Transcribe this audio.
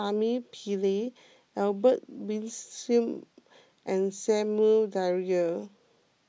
Pillai Albert Winsemius and Samuel Dyer